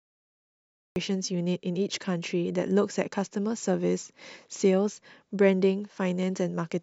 runs operations unit in each country that looks at customer service sales branding finance and